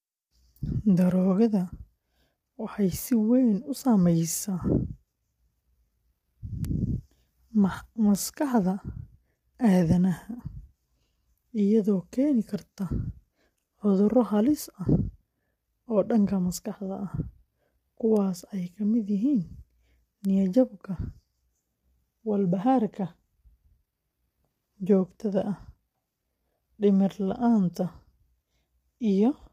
Daroogada waxay si weyn u saameeyaan maskaxda aadanaha, iyadoo keeni karta cuduro halis ah oo dhanka maskaxda ah, kuwaasoo ay ka mid yihiin: niyad-jabka, walbahaarka joogtada ah, dhimir-la'aanta, iyo